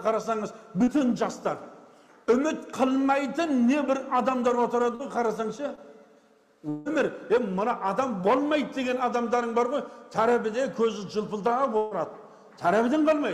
қарасаңыз бүтін жастар үміт қылмайтын небір адамдар отырады ғой қарасаңшы өмір е мына адам болмайды деген адамдарың бар ғой тәрәбіде көзі жылпылдап отырады тәрәбіден қалмайды